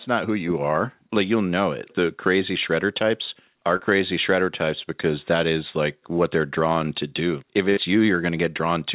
not who you are, like you'll know it. The crazy shredder types are crazy shredder types because that is like what they're drawn to do. If it's you, you're going to get drawn